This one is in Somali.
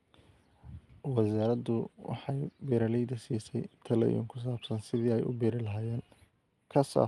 Wasaaraddu waxay beeralayda siisay talooyin ku saabsan sidii ay u beeri lahaayeen Cassava.